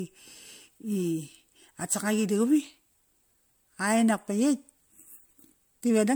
i at sakngaqi da qavi. Ai nak pa yetk, tive